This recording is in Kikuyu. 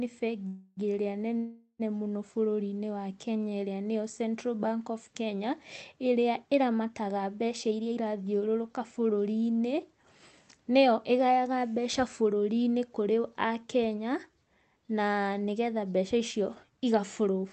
nĩ bengi ĩrĩa nene mũno bũrũri-inĩ wa Kenya ĩrĩa nĩyo Central Bank of Kenya, ĩrĩa ĩramataga mbeca iria irathiũrũrũka bũrũri-inĩ, nĩyo ĩgayaga mbeca bũrũri-inĩ kũrĩ akenya, na nĩgetha mbeca icio iga flow